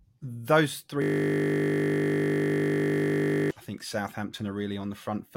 those three I think Southampton are really on the front